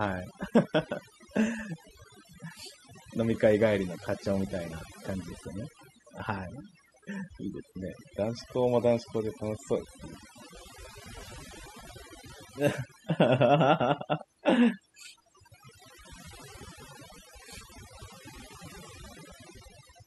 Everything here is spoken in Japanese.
はい。飲み会帰りの課長みたいな感じですよね。はい。いいですね。男子校も男子校で楽しそうですね。は